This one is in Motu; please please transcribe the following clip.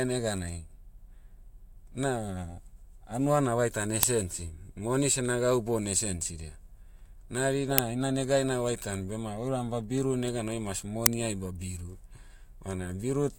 neganai, na, hanua na vaitan esensi. Moni seh na gau boune esensidia. Na hari na ina negai na vaitan bema ouram babiru neganai oi mas moniai babiru. Ona biru-